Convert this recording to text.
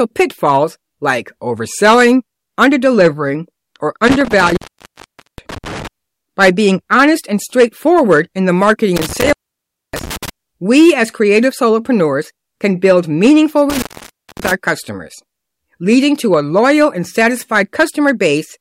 pitfalls like overselling, underdelivering, or By being honest and straightforward in the marketing we as creative solopreneurs can build meaningful our customers, leading to a loyal and satisfied customer base